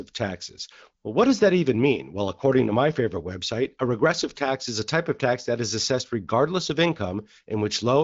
taxes. Well, what does that even mean? Well, according to my favorite website, a regressive tax is a type of tax that is assessed regardless of income, in which low